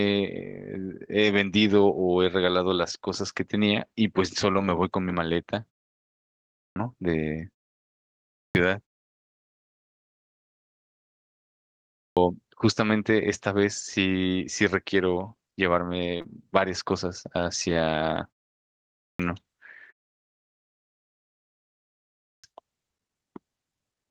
eh, he vendido o he regalado las cosas que tenía y pues solo me voy con mi maleta y ¿no? De, ciudad. pero justamente esta vez sí, sí requiero llevarme varias cosas hacia, destino.